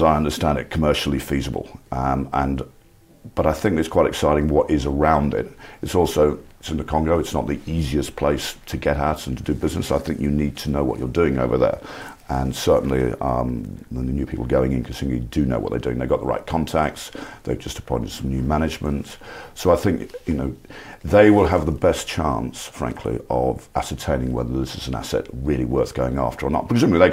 I understand it, commercially feasible. Um, and but I think it's quite exciting what is around it. It's also it's in the Congo. It's not the easiest place to get at and to do business. I think you need to know what you're doing over there. And certainly, um, the new people going in Kasingi do know what they're doing. They've got the right contacts. They've just appointed some new management. So I think you know they will have the best chance, frankly, of ascertaining whether this is an asset really worth going after or not. Presumably, they